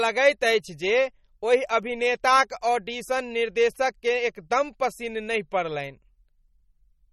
लगैत अछि जे ओहि अभिनेताक ऑडिशन निर्देशककेँ एकदम पसिन नहि पड़लनि।